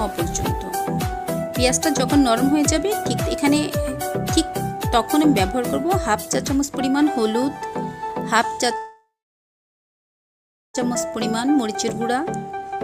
হওয়া পর্যন্ত পেঁয়াজটা যখন নরম হয়ে যাবে ঠিক এখানে ঠিক তখন আমি ব্যবহার করব হাফ চা চামচ পরিমাণ হলুদ হাফ চা চামচ পরিমাণ মরিচের গুঁড়া